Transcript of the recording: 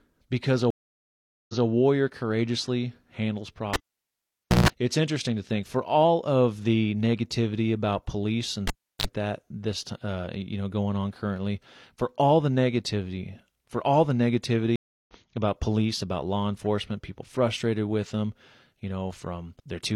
because a warrior courageously handles problems. it's interesting to think for all of the negativity about police and like that this uh, you know going on currently, for all the negativity, for all the negativity about police, about law enforcement, people frustrated with them, you know, from they're too